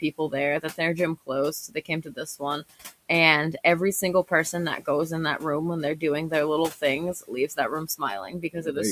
people there that their gym closed, so they came to this one. And every single person that goes in that room when they're doing their little things leaves that room smiling because oh, it is